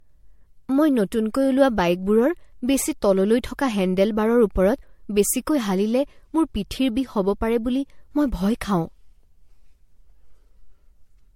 মই নতুনকৈ ওলোৱা বাইকবোৰৰ বেছি তললৈ থকা হেণ্ডেলবাৰৰ ওপৰত বেছিকৈ হালিলে মোৰ পিঠিৰ বিষ হ'ব পাৰে বুলি মই ভয় খাওঁ।